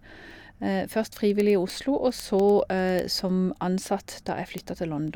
Først frivillig i Oslo, og så som ansatt da jeg flytta til London.